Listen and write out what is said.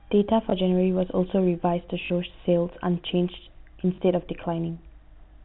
data for January was also revised to show sales unchanged instead of declining